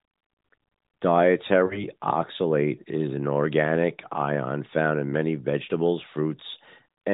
Dietary oxalate is an organic ion found in many vegetables, fruits,